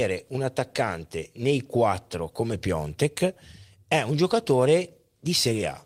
avere un attaccante nei quattro come Piontek è un giocatore di Serie A,